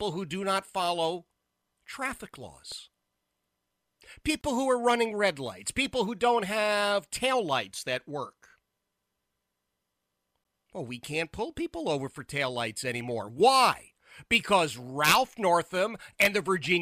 who do not follow traffic laws. People who are running red lights, people who don't have tail lights that work. Well, we can't pull people over for tail lights anymore. Why? because Ralph Northam and the Virginia